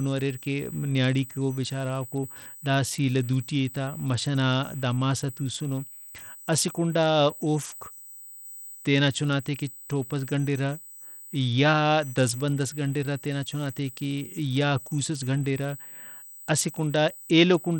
اریر کہ نیاڑیکو بیچارہ غاکو دا سیلہ دوٹی اے تا مَش ئنا دا ماسا تو سنو اسہ کنڈا اوفک تینا چُھنا تے کہ ٹوپ ئس گنڈرہ یا دست بند ئس گنڈرہ تینا چُھنا تے کہ یا کُوس ئس گنڈر ہ اسہ کنڈا ایلو کنڈا